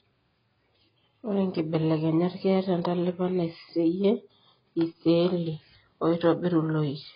Ore inkibelekenyat keeta entalipa naiseyie iceelli oitobiru iloik.